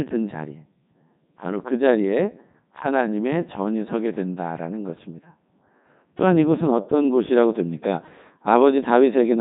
든 자리, 바로 그 자리에 하나님의 전이 서게 된다라는 것입니다. 또한 이곳은 어떤 곳이라고 됩니까? 아버지 다윗에게